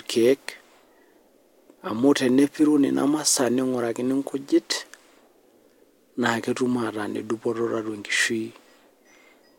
irkeek. amu teneporu Nena masaa ningurakini nkujit. naa metum ataa ine Dupoto tiatua enkishui